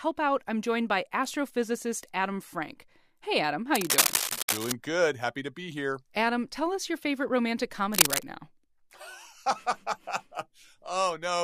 help out, I'm joined by astrophysicist Adam Frank. Hey Adam, how you doing? Doing good. Happy to be here. Adam, tell us your favorite romantic comedy right now. oh no,